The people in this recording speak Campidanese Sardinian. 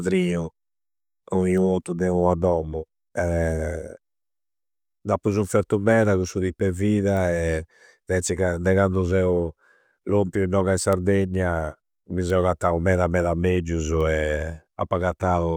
giadriu o i unu ottu de ua dommu. D'appu sunffertu meda cussu tipu e vida inveci de candu seu lompiu innoga in Sardegna mi seu acattau meda meda meggiusu. Appu agattau